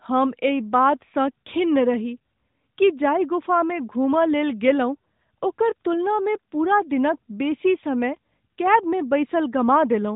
हम एहि बातसँ खिन्न रही कि जाहि गुफामे घुमय लेल गेलहुँ ओकर तुलनामे पूरा दिनक बेसी समय कैबमे बैसल गमा देलहुँ।